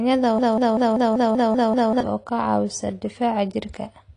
Yaanyada oo ka caawisa difaaca jirka.